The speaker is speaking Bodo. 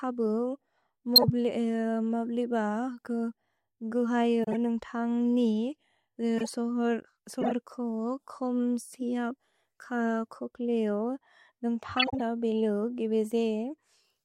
खबु मोब् लिब गु हैओ नुन्ग् थन्ग् नि, सोहोर् खोम् सिअप् खोक् लेओ नुन्ग् थन्ग् द बिलु गिबे जे